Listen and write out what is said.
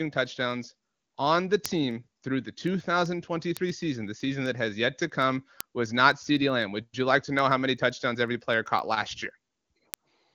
touchdowns on the team through the 2023 season, the season that has yet to come, was not CeeDee Lamb. Would you like to know how many touchdowns every player caught last year?